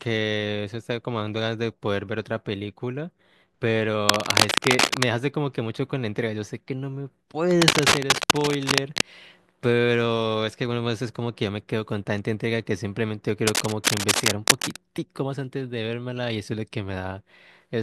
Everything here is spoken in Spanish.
porque eso está como dando ganas de poder ver otra película, pero ah, es que me hace como que mucho con la entrega. Yo sé que no me puedes hacer spoiler, pero es que algunas veces como que yo me quedo con tanta entrega que simplemente yo quiero como que investigar un poquitico más antes de vérmela y eso es lo que me da